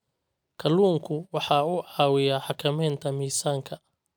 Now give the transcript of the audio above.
Kalluunku waxa uu caawiyaa xakamaynta miisaanka.